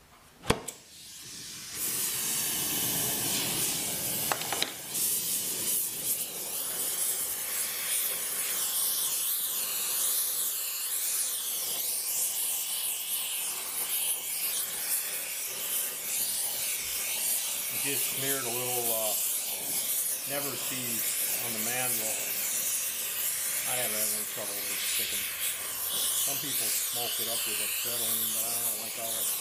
Never-Seez on the mandrel. I haven't had any trouble with sticking. Some people smoke it up with acetylene, but I don't like all that.